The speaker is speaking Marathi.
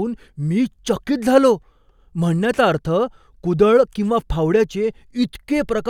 मी चकित झालो. म्हणण्याचा अर्थ, कुदळ किंवा फावड्याचे इतके प्रकार